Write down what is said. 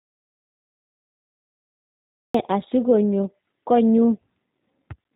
asikunyo koot nyu